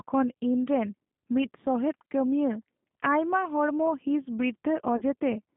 ᱡᱚᱠᱷᱚᱱ ᱤᱧ ᱨᱮᱱ ᱢᱤᱫ ᱥᱚᱦᱮᱫ ᱠᱟᱹᱢᱤᱭᱟᱹ ᱟᱭᱢᱟ ᱦᱚᱲᱢᱚ ᱦᱤᱸᱥ ᱵᱤᱨᱛᱷᱟᱹ ᱚᱡᱮᱛᱮ